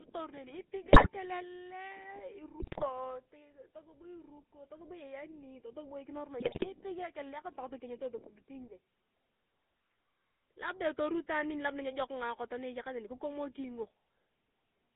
kitoru neni, ipigae ekelele irukoo, tosib irukoo yaani, tosub iyani tolot kibeikini nato na ikani nen, kipiga ekelele kanoni paka tokienyut esi topudut inje labda etoru itaan neni labda nyejok ngakot na eyakisi neni kikomok ingok.